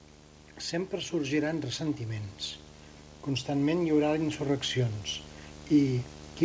Sempre sorgiran ressentiments; constantment hi haurà insurreccions; i ¿qui